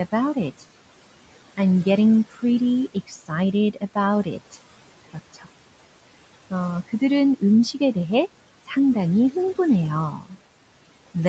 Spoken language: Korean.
about it. I'm getting pretty excited about it. 그렇죠. 어, 그들은 음식에 대해 상당히 흥분해요. They